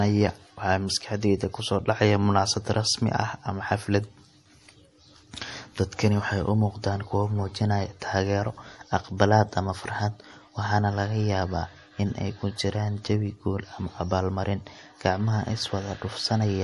waxa maskaxdayda ku soo dhacaya munaasabad rasmi ah ama xaflad. Dadkani waxay u muuqdaan kuwo muujinaya taageero, aqbalaad, ama farxad, waxaana laga yaabaa in ay ku jiraan jawi guul ama abaalmarin. Gacmaha is wada dhufsanaya